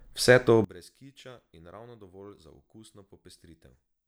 Vse to brez kiča in ravno dovolj za okusno popestritev.